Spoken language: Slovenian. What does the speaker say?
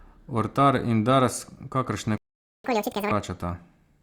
Ortar in Dars kakršnekoli očitke zavračata.